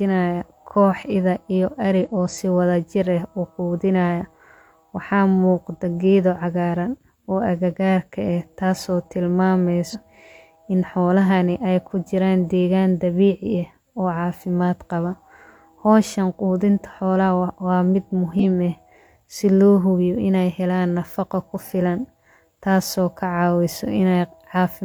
koox ida iyo ari oo si wada jirey u kuudinaya. Waxaa muuqda giido cagaaran oo agagaarka ah taasoo tilmaameysu in xoolahani ay ku jiraan deegaan dabiic iyo caafimaad qaban. Hooshan quudinta xoolaha waa mid muhiim ah si luubiyu inay helaan nafaqo ku filan taasoo ka caawiso inay caafimaad